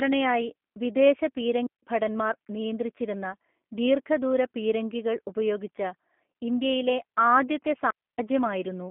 സാധാരണയായി വിദേശ പീരങ്കിഭടന്മാർ നിയന്ത്രിച്ചിരുന്ന ദീർഘദൂര പീരങ്കികൾ ഉപയോഗിച്ച ഇന്ത്യയിലെ ആദ്യത്തെ സാമ്രാജ്യമായിരുന്നു